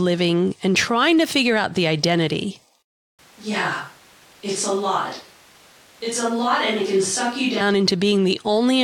living and trying to figure out the identity. Yeah, it's a lot. It's a lot and it can suck you down into being the only